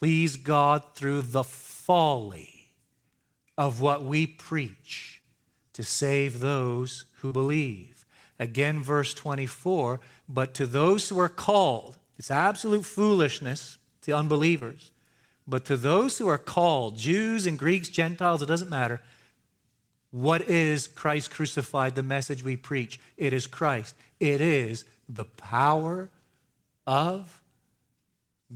pleased God through the folly of what we preach to save those who believe. Again, verse 24, but to those who are called, it's absolute foolishness to unbelievers, but to those who are called, Jews and Greeks, Gentiles, it doesn't matter. What is Christ crucified, the message we preach? It is Christ. It is the power of